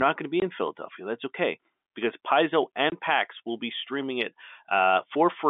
not going to be in Philadelphia, that's okay because Paizo and PAX will be streaming it uh, for